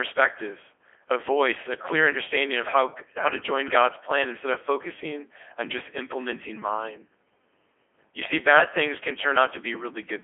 perspective, a voice, a clear understanding of how, how to join God's plan instead of focusing on just implementing mine. You see, bad things can turn out to be really good